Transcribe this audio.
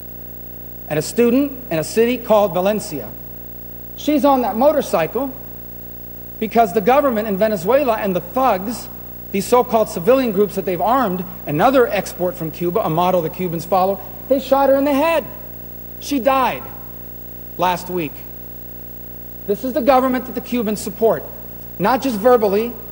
and a student in a city called Valencia. She's on that motorcycle because the government in Venezuela and the thugs, these so called civilian groups that they've armed, another export from Cuba, a model the Cubans follow, they shot her in the head. She died last week. This is the government that the Cubans support, not just verbally,